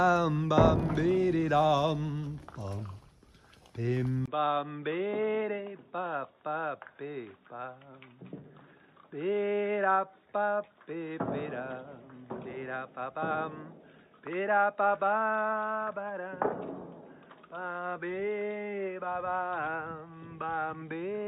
bum bum biddy dum bum. Bim bum biddy ba ba bi bum. Bida ba ba bi bida. Da pa pam da pa ba ba da ba be ba bam bam